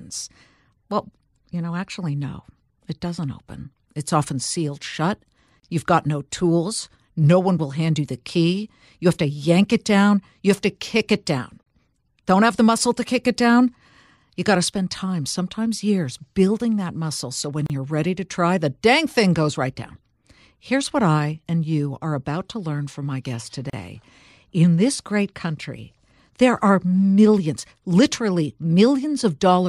Well, you know, actually, no, it doesn't open. It's often sealed shut. You've got no tools. No one will hand you the key. You have to yank it down. You have to kick it down. Don't have the muscle to kick it down? You got to spend time, sometimes years, building that muscle so when you're ready to try, the dang thing goes right down. Here's what I and you are about to learn from my guest today in this great country, there are millions, literally millions of dollars